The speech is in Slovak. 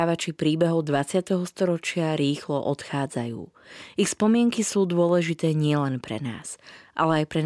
príbehov 20. storočia rýchlo odchádzajú. Ich spomienky sú dôležité nielen pre nás, ale aj pre